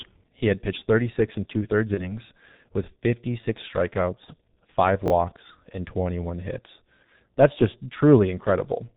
he had pitched 36 and two thirds innings with 56 strikeouts, five walks, and 21 hits. That's just truly incredible.